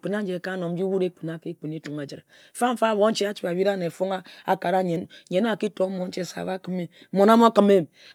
eka-nob, anor asik wut ekpin-na ekpin ka Etung ejǝtre fa-fa, abonche a chibe abira ane fong akare ayen nyen a ki tor mon se aba-kim eyim, mon a-mo-kim eyim.